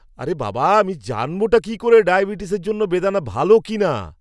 আরে বাবা আমি জানবটা কী করে ডায়াবেটিসের জন্য বেদানা ভালো কিনা?